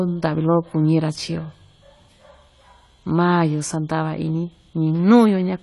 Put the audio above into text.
ndaꞌvi loko kuñira chii‑yo maa‑yo sandava iñi ñiinuu‑yo